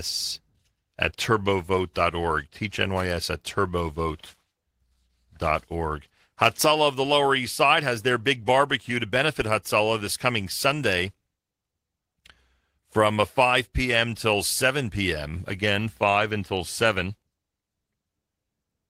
at turbovote.org. Teach NYS at turbovote.org. Hatzalah of the Lower East Side has their big barbecue to benefit Hatzalah this coming Sunday from 5 p.m. till 7 p.m. Again, 5 until 7.